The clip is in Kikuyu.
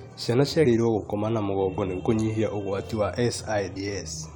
Ciana ciagĩrĩirũo gũkoma na mũgongo nĩguo kũnyihia ũgwati wa SIDS